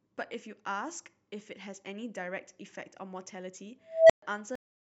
but if you ask if it has any direct effect on mortality the answer